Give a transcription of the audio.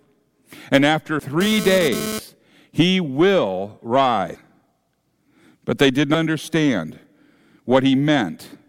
and after three days he will rise. But they did not understand what he meant